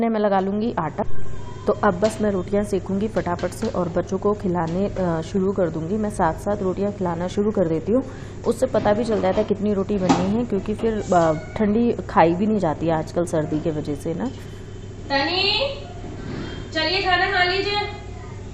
मैं लगा लूँगी आटा तो अब बस मैं रोटियां सेकूंगी फटाफट से और बच्चों को खिलाने शुरू कर दूंगी मैं साथ साथ रोटियां खिलाना शुरू कर देती हूँ उससे पता भी चल जाता है कितनी रोटी बननी है क्योंकि फिर ठंडी खाई भी नहीं जाती आजकल सर्दी के वजह से ना चलिए खाना खा लीजिए